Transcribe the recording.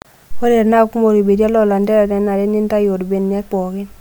Ore tenaa kumok irbenia lolanterera nenare nintayu orbenia pooki.